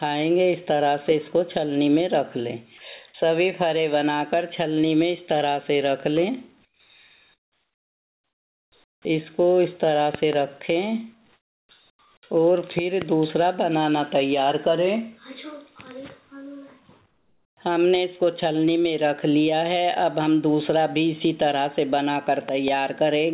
दिखाएंगे इस तरह से इसको छलनी में रख लें सभी फरे बनाकर छलनी में इस तरह से रख लें इसको इस तरह से रखें और फिर दूसरा बनाना तैयार करें हमने इसको छलनी में रख लिया है अब हम दूसरा भी इसी तरह से बनाकर तैयार करेंगे